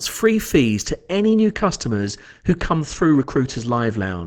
free fees to any new customers who come through Recruiters Live Lounge.